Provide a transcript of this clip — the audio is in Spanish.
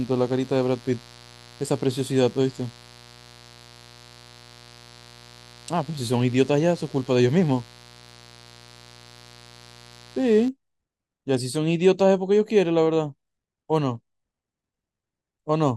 la carita de Brad Pitt. Esa preciosidad, ¿oíste? Ah, pues si son idiotas ya, eso es culpa de ellos mismos. Sí, ya si son idiotas es porque ellos quieren, la verdad. ¿O no? ¿O no?